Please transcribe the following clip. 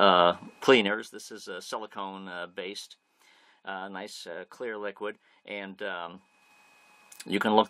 uh, cleaners. This is a silicone-based, uh, nice clear liquid, and um, you can look